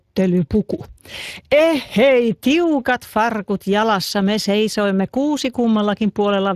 verryttelypuku. Eh hei, tiukat farkut jalassa me seisoimme kuusi kummallakin puolella